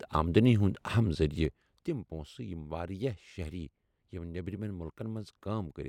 آمدٲنی ہُند اہم ذریعہٕ تِم پوٚنٛسہٕ یِم واریاہ شہری یِم نیبرِمٮ۪ن مُلکَن منٛز کٲم